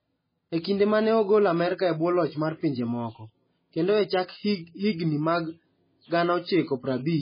E kinde ma ne ogol Amerka e bwo loch mar pinje moko, kendo e chak higini mag 1950,